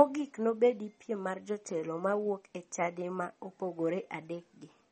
Mogik nobedi piem mar jotelo mawuok e chadi ma opogore adek gi.